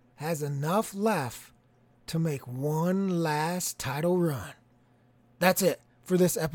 has enough left to make one last title run. That's it for this